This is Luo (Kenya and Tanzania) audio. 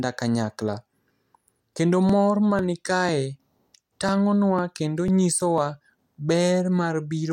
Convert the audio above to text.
kanyakla. Kendo mor man kae tang'onua kendo nyisowa ber mar biro